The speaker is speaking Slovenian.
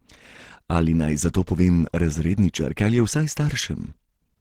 Ali naj za to povem razredničarki ali vsaj staršem?